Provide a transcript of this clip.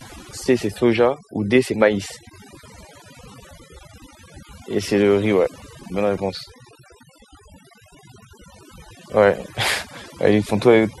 C, c'est soja. Ou D, c'est maïs. Et c'est le riz, ouais. Bonne réponse. Ouais. Ouais, Ils font tout, avec-